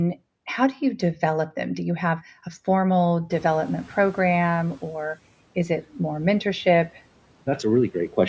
then, how do you develop them? Do you have a formal development program or is it more mentorship? That's a really great